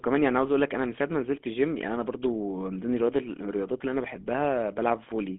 وكمان يعني عاوز اقول لك انا من ساعه ما نزلت جيم يعني انا برضو من ضمن الرياضات الرياضات اللي انا بحبها بلعب فولي